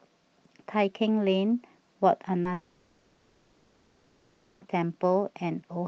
Tai Keng Lane Wat Ananda Temple and